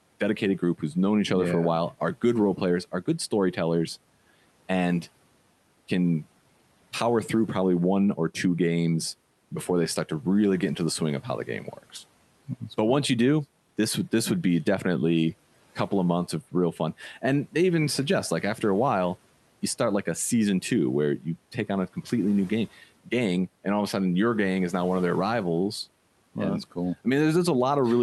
dedicated group who's known each other yeah. for a while, are good role players, are good storytellers, and can power through probably one or two games before they start to really get into the swing of how the game works. Oh, but cool. once you do, this would this would be definitely a couple of months of real fun. And they even suggest like after a while, you start like a season two where you take on a completely new gang, gang, and all of a sudden your gang is now one of their rivals. Well, and, that's cool. I mean, there's, there's a lot of really